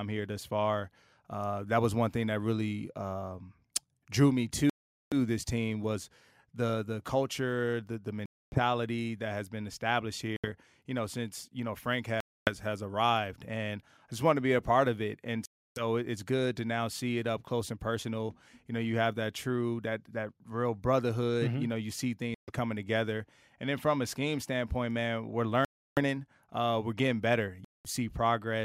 here thus far. Uh, that was one thing that really um, drew me to this team was the the culture, the the mentality that has been established here, you know, since you know Frank has has arrived, and I just want to be a part of it. And so it's good to now see it up close and personal. You know, you have that true that that real brotherhood. Mm-hmm. You know, you see things coming together, and then from a scheme standpoint, man, we're learning. Uh, we're getting better. You see progress